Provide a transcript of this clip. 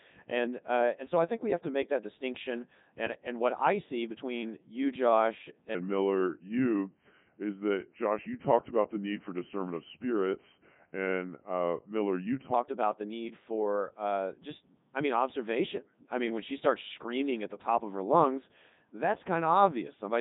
And uh, and so I think we have to make that distinction. And and what I see between you, Josh, and Miller, you is that Josh, you talked about the need for discernment of spirits, and uh, Miller, you talked about the need for uh, just I mean observation I mean, when she starts screaming at the top of her lungs, that's kind of obvious. Somebody's